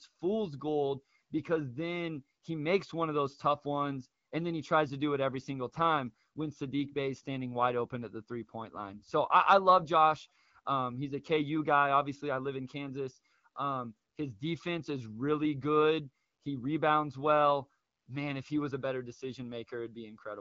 fool's gold because then he makes one of those tough ones and then he tries to do it every single time when Saddiq Bey is standing wide open at the three point line. So I, I love Josh. Um, he's a KU guy. Obviously, I live in Kansas. Um, his defense is really good. He rebounds well. Man, if he was a better decision maker, it'd be incredible.